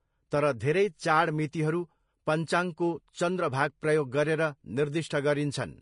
तर धेरै चाड मितिहरू पञ्चाङ्गको चन्द्र भाग प्रयोग गरेर निर्दिष्ट गरिन्छन्।